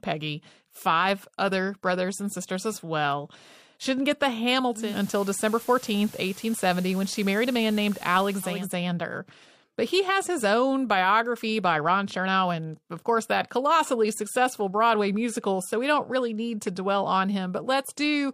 Peggy, five other brothers and sisters as well. She didn't get the Hamilton until December 14th, 1870, when she married a man named Alexander. But he has his own biography by Ron Chernow and, of course, that colossally successful Broadway musical, so we don't really need to dwell on him. But let's do